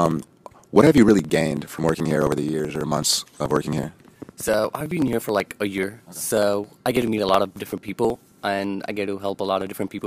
what have you really gained from working here over the years or months of working here? So I've been here for like a year. Okay. So I get to meet a lot of different people, and I get to help a lot of different people